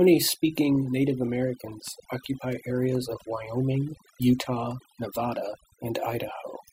Shoshoni-speaking Native Americans occupy areas of Wyoming, Utah, Nevada, and Idaho.